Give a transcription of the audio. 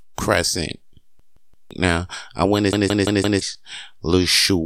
Crescent Street. Now, I went into this place, Le Chou